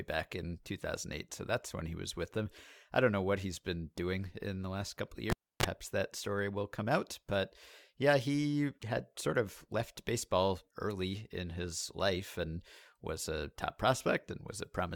back in 2008. So that's when he was with them. I don't know what he's been doing in the last couple of years. Perhaps that story will come out, but yeah, he had sort of left baseball early in his life and was a top prospect and was a promising